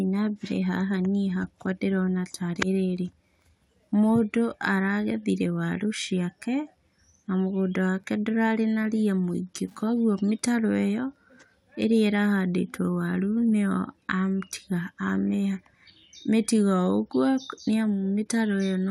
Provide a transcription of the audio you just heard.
nambere haha nĩi hakwa ndĩrona tarĩ rĩrĩ, mũndũ aragethire waru ciake, na mũgũnda wake ndũrarĩ na ria mũingĩ, koguo mĩtaro ĩyo, ĩrĩa ĩrahandĩtwo waru, nĩyo amĩtiga amĩtiga o ũguo, nĩamu mĩtaro ĩyo no